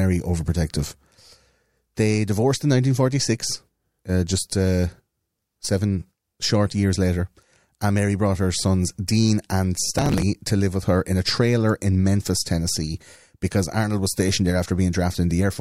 very overprotective. They divorced in 1946, uh, just uh, seven short years later, and Mary brought her sons Dean and Stanley to live with her in a trailer in Memphis, Tennessee, because Arnold was stationed there after being drafted in the Air